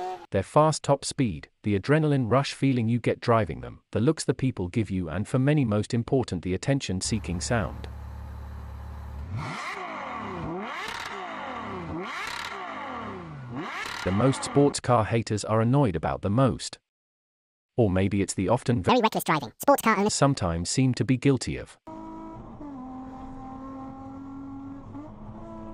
fast top speed, the adrenaline rush feeling you get driving them, the looks the people give you, and for many, most important, the attention seeking sound. the most sports car haters are annoyed about the most. Or maybe it's the often very reckless driving sports car owners sometimes seem to be guilty of.